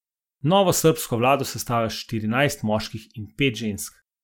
Novo srbsko vlado sestavlja štirinajst moških in pet žensk.